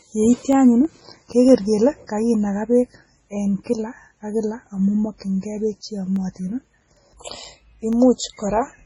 yeityoo anyun keger kele kakinagaa beek en kila ak kills amun mokyingei beek cheyomotiin. Imuch kora